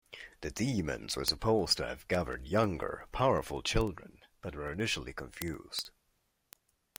The demons were supposed to have gathered younger, powerful children but were initially confused.